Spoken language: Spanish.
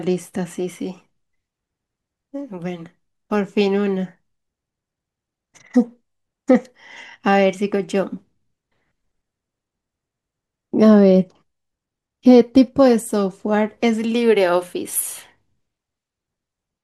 sí, sí. Eh, Bueno, por fin una. A ver, sigo yo. A ver, ¿qué tipo de software es LibreOffice?